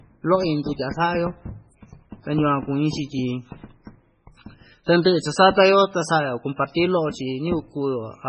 lo'o‑ñi ndutya isa'a‑yo ta yukuan kuñi‑chi tyi tandɨ'ɨ cha‑sata‑yo ta sa'a‑yo compartir lo'o chi'in ñɨvɨ kuu‑yo